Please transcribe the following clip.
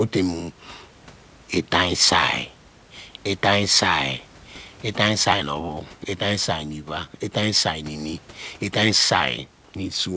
ote mu itany saiy, itany say nu ovu, itany say nu ivi, itany suynu suý, itany say nu ini, itany say nu suwon,